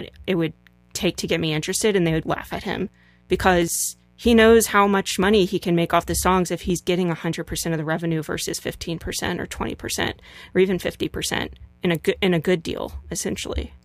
it would take to get me interested, and they would laugh at him because he knows how much money he can make off the songs if he's getting 100% of the revenue versus 15% or 20% or even 50% in a good in a good deal essentially.